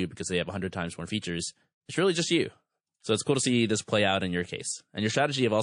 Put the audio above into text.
because they have 100 times more features. It's really just you. So it's cool to see this play out in your case. And your strategy of